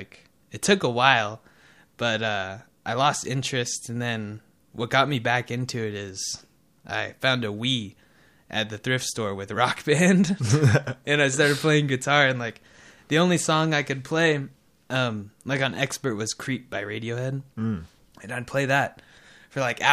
like it took a while, but uh I lost interest and then what got me back into it is I found a Wii at the thrift store with rock band and I started playing guitar and like the only song I could play um like on Expert was Creep by Radiohead. Mm. And I'd play that for like